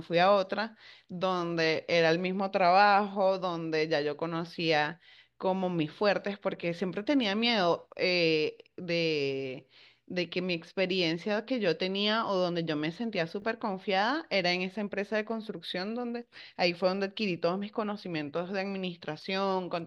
fui a otra, donde era el mismo trabajo, donde ya yo conocía como mis fuertes, porque siempre tenía miedo eh, de, de que mi experiencia que yo tenía o donde yo me sentía súper confiada era en esa empresa de construcción donde ahí fue donde adquirí todos mis conocimientos de administración,